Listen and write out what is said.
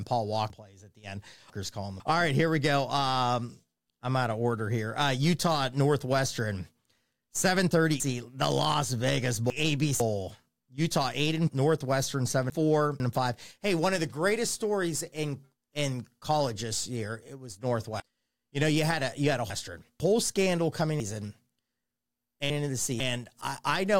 Paul Walker's calling the plays at the end. All right, here we go. Um, I'm out of order here. Uh, Utah Northwestern, 7:30 ABC, the Las Vegas Bowl. Utah eight and four, Northwestern seven and five. Hey, one of the greatest stories in in college this year it was Northwestern. You know, you had a you had a whole scandal coming into the season and I, I